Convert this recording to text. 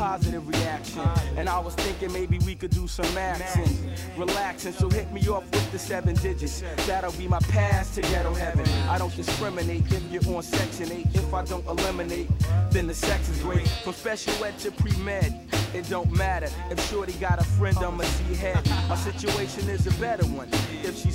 positive reaction. And I was thinking maybe we could do some acting. Relaxing, so hit me off with the seven digits. That'll be my pass to ghetto heaven. I don't discriminate if you're on section 8. If I don't eliminate, then the sex is great. Professional at ed to pre med. It don't matter if Shorty got a friend, I'ma see head. My situation is a better one. If she's